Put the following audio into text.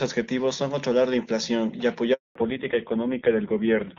objetivos son controlar la inflación y apoyar política económica del Gobierno.